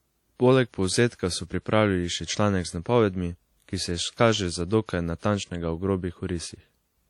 Poleg povzetka so pripravili še članek z napovedmi, ki se izkaže za dokaj natančnega v grobih orisih.